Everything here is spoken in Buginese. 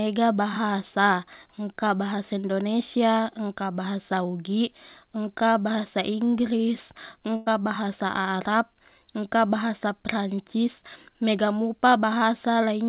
mega bahasa engka bahasa indonesia engka bahasa ugiq engka bahasa inggris engka bahasa arab engka bahasa prancis mega mopa bahasa